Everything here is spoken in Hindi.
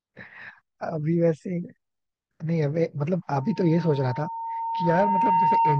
अभी वैसे नहीं अभी मतलब अभी तो ये सोच रहा था कि यार मतलब जैसे